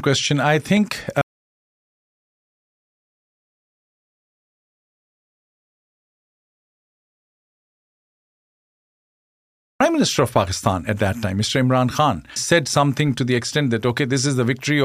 question. I think Prime Minister of Pakistan at that time, Mr. Imran Khan, said something to the extent that, okay, this is the victory